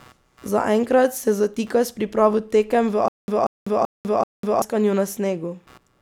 Zaenkrat se zatika s pripravo tekem v deskanju na snegu.